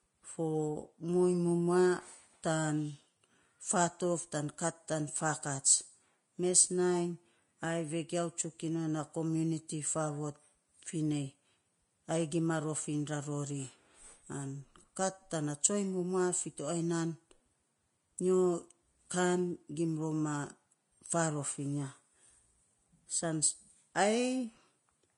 fo muiny mumua tan fatouf tan kat tan faakats, mes nainy ai vegiau tsuk iny non a komuniti faavot, finei, ai gima rof iny rarori, an kat tan tsoiny mumua fito ai nan, nyo kan gima rou ma faarof iny ya, san ayei,